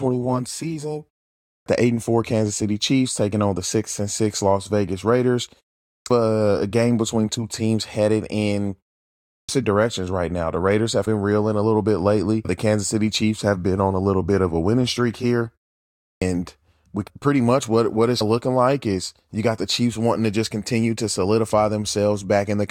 2021 season. the eight and four Kansas City Chiefs taking on the six and six Las Vegas Raiders. is uh, a game between two teams headed in opposite directions right now. The Raiders have been reeling a little bit lately. The Kansas City Chiefs have been on a little bit of a winning streak here, and we pretty much what what it's looking like is you got the Chiefs wanting to just continue to solidify themselves back in the